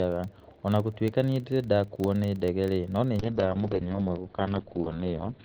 ona gũtuĩka niĩ ndĩrĩ ndakuo nĩ ndege rĩ, no nĩ nyendaga mũthenya ũmwe gũkanakuo nĩyo,